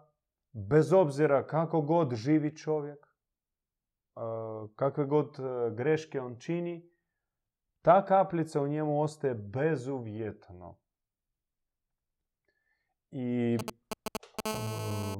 bez obzira kako god živi čovjek, kakve god e, greške on čini, ta kaplica u njemu ostaje bezuvjetno. I e,